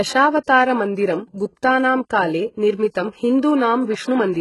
दशावतारमन्दिरं गुप्तानां काले निर्मितं हिन्दूनां विष्णुमन्दिरम्।